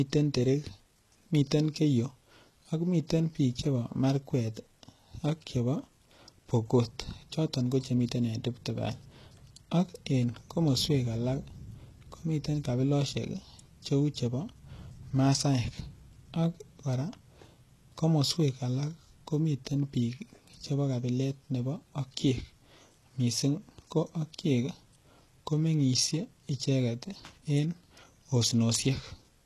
niten derik, miten keyo ak miten biik chebo markwet ak chebo pokot ko choton ko chemiten en riftvalley ak en komoswek alak komiten kabiloshek che uu chebo masaek ak en komoswek alak komiten biik chebo kabilet nebo okiyek. Missing okiyek ko mengiishe icheget en osnoshek